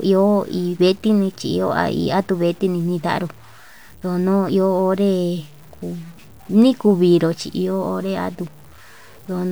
iho ini vechi ichi nua ha veti nichí ndanro ndono iho onré, kuu nikuu vinru chí iho onre ndoño